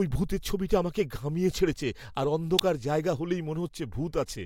ওই ভূতের ছবিটা আমাকে ঘামিয়ে ছেড়েছে আর অন্ধকার জায়গা হলেই মনে হচ্ছে ভূত আছে!